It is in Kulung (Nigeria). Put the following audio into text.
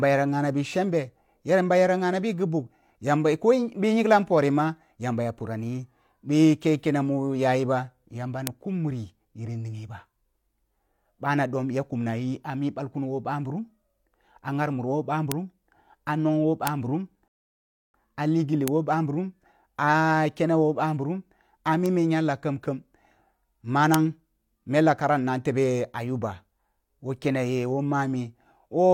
yera ngha na bi shembe yamba ya ngha na bi ghi bug yamba ya ko bhi nyingla npori ma yamba ya pura ni yi bhi yi keh kene mu yayi ba yamba ni ku muri yi ninghi ba ɓa na ɗom ya kumna yi ami ɓalkun woh ɓah nburum ah nghar muru moh ɓahnburum ah nong woh ɓah nburum ah li gilli woh bah nburum ah kene woh ɓah nburum ah mum nyella khem-khem manang mella kara nnam tebeh eyuba woh kene ye woh mami